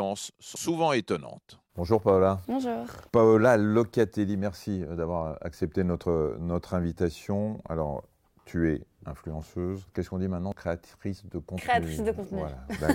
sont souvent étonnantes. Bonjour Paola. Bonjour. Paola Locatelli, merci d'avoir accepté notre, notre invitation. Alors tu es influenceuse, qu'est-ce qu'on dit maintenant Créatrice de contenu. Créatrice de contenu. Voilà, d'accord.